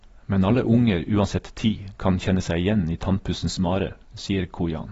Men alle unger uansett tid kan kjenne seg igjen i tannpussens mare, sier Kojan.